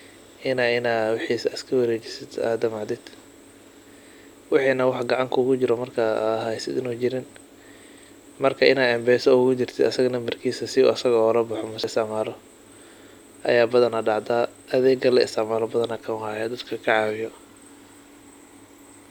in ad wixisa iskawarejisid in ad damacdid wax ad gacnata kujira an jirin marka Mpesa aya ugudiri sii asaga ogalabaxo mise kaisitcamalo aya badan dacda adega laisitcmalo kan waye.